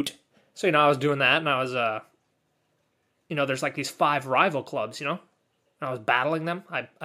So you know, I was doing that, and I was uh, you know, there's like these five rival clubs, you know, and I was battling them. I I